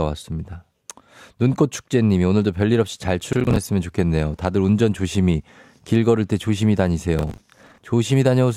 왔습니다. 눈꽃축제님이 오늘도 별일 없이 잘 출근했으면 좋겠네요. 다들 운전 조심히, 길 걸을 때 조심히 다니세요. 조심히